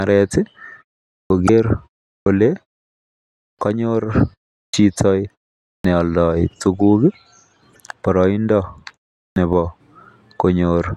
tii koker kole konyor chito neoldo tukul boroindo nebo konyor